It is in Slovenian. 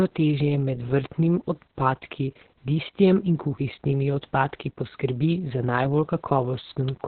ravnotežje med vrtnimi odpadki, listjem in kuhinjskimi odpadki poskrbi za najbolj kakovosten